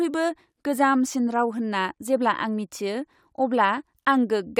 गोजामसिन राव होन्ना जेब्ला आं मिथियो अब्ला आं गोग्गानाय